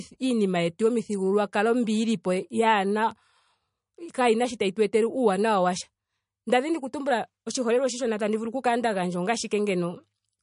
iinima yetu yomithigululwakalo mbili yilipo yaana kaayina shoka tayi tu etele uuwanawa washa. Na dhini oku tumba oshiholelwa oshishona tandi vulu oku kala nda gandja ogaashi ashike ngeno